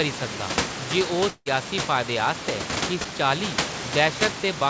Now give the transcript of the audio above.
करी सकदा जे ओह्‌ सियासी फायदे आस्तै किस चाल्ली दैह्‌शत ते